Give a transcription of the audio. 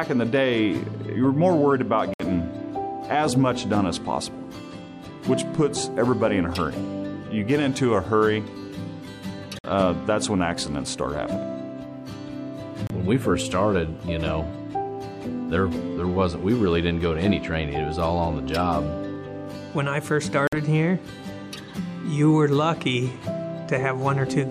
in the day, you were more worried about getting as much done as possible, which puts everybody in a hurry. You get into a hurry, uh, that's when accidents start happening. When we first started, you know, there there wasn't we really didn't go to any training. It was all on the job. When I first started here, you were lucky to have one or two